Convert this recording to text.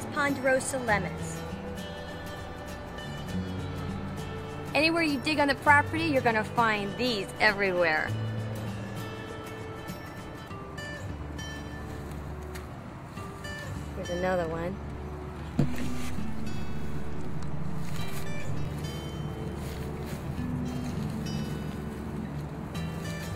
ponderosa lemons. Anywhere you dig on the property, you're gonna find these everywhere. There's another one.